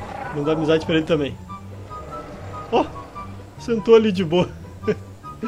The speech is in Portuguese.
Mandou amizade pra ele também. Ó, oh, sentou ali de boa.